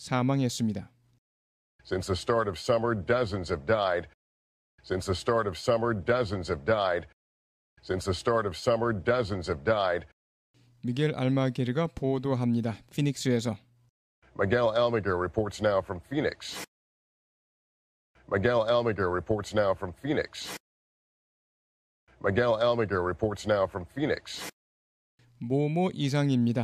사망했습니다. Since the start of summer, dozens have died. Since the start of summer, dozens have died. Since the start of summer, dozens have died. 미겔 알마게르가 보도합니다. 피닉스에서. Miguel Almaguer reports now from Phoenix. Miguel Almaguer reports now from Phoenix. Miguel Almaguer reports now from Phoenix. 뭐뭐 이상입니다.